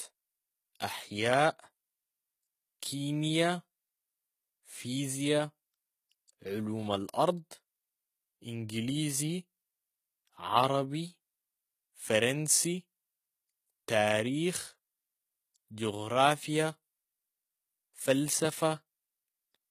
أحياء، كيميا، فيزيا، علوم الأرض، إنجليزي، عربي، فرنسي، تاريخ، جغرافيا، فلسفة،